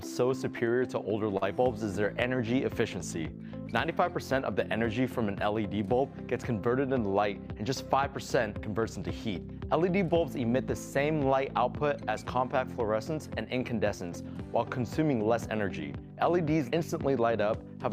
so superior to older light bulbs is their energy efficiency. 95% of the energy from an LED bulb gets converted into light and just 5% converts into heat. LED bulbs emit the same light output as compact fluorescents and incandescents while consuming less energy. LEDs instantly light up, have